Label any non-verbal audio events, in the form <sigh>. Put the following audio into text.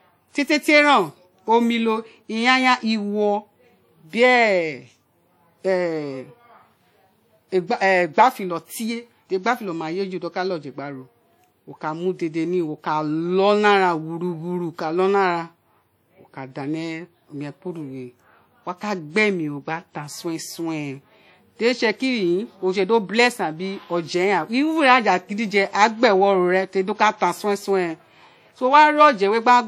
Tie tie ren o omilo iyanyan hoo bi <hesitation> igbefilo tie igba filo maye ju o ka leghe oje gba ro wo ka mu dede ni wo ka ko ni ara <unintelligible> wo ka da ni omi epufu wee wo ka gbe mi ri gba ta <unintelligible> teri itsekiri oritse do bless aghan biri even ireye mi ven aghan ewa ran te ri o ka <unintelligible> so wo wa ri oje we gba